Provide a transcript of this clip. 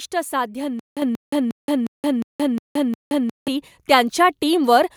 साध्य न त्यांच्या टीमवर